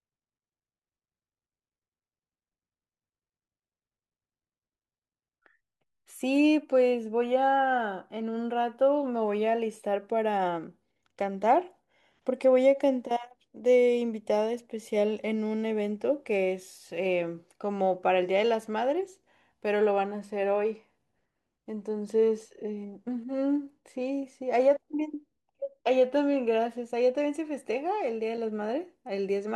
Sí, pues voy a, en un rato me voy a alistar para cantar, porque voy a cantar de invitada especial en un evento que es eh, como para el Día de las Madres, pero lo van a hacer hoy. Entonces, eh, ujú, sí, sí, allá también, allá también, gracias. Allá también se festeja el Día de las Madres, el 10 de